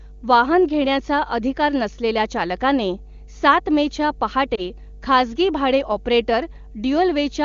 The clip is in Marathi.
वाहन घेण्याचा अधिकार नसलेल्या चालकाने सात मे च्या पहाटे खासगी भाडे ऑपरेटर ड्युअलवेच्या